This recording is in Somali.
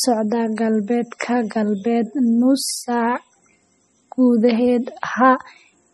socdaa galbeedka galbeed nus saac gudaheed ha